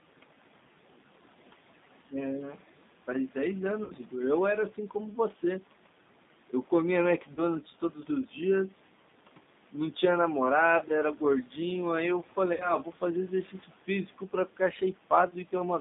É, faz 10 anos, Igor. Eu era assim como você. Eu comia McDonald's todos os dias, não tinha namorada, era gordinho. Aí eu falei, vou fazer exercício físico pra ficar shapeado e ter uma